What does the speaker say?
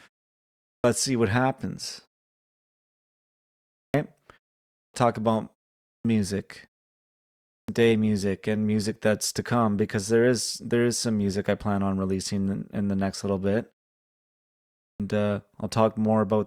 let's see what happens. right. talk about music day music and music that's to come because there is there is some music I plan on releasing in, in the next little bit, and uh, I'll talk more about